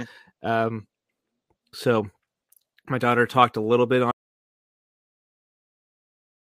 Um, so my daughter talked a little bit on